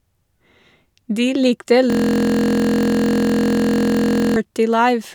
De likte Doherty live.